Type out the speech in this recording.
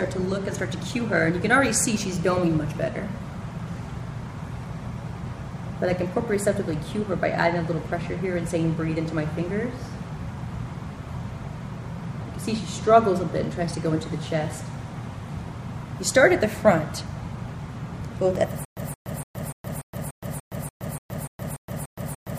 start to look and start to cue her, and you can already see she's doming much better. But I can proprioceptively cue her by adding a little pressure here and saying, breathe into my fingers. You can see she struggles a bit and tries to go into the chest. You start at the front, both at the